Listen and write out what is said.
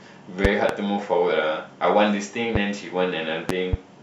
very hard to move forward la I want this thing then she want another thing